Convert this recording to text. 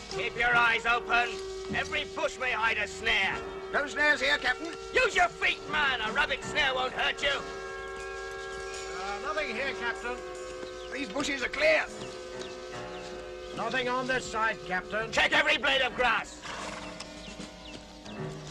eyes open. Every bush may hide a snare. No snares here, Captain. Use your feet, man. A rabbit snare won't hurt you. Uh, nothing here, Captain. These bushes are clear. Nothing on this side, Captain. Check every blade of grass.